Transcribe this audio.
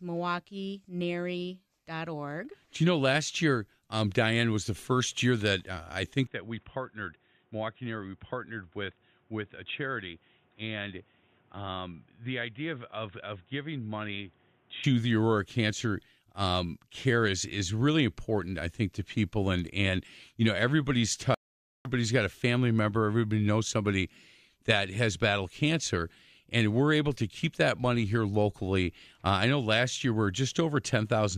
milwaukeenari.org. Do you know last year, um, Diane, was the first year that uh, I think that we partnered, Milwaukee NARI. we partnered with, with a charity. And um, the idea of, of, of giving money to the Aurora Cancer um, care is is really important, I think, to people. And and you know, everybody's touched. Everybody's got a family member. Everybody knows somebody that has battled cancer. And we're able to keep that money here locally. Uh, I know last year we are just over ten thousand